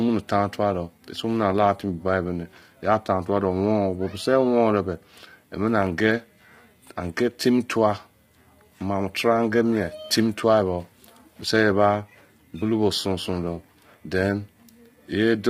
mene tan tuwa do ison ala timi buba, yan tan tuwa do won, mese won yo be enene ange, ange tami tuwa ma triange mien tuwa bo mise yo ba bolou suo suu de, then iye